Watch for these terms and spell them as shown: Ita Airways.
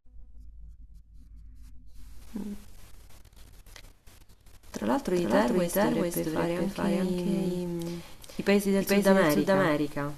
Tra l'altro Ita Airways dovrebbe fare anche i, i paesi del Sud America.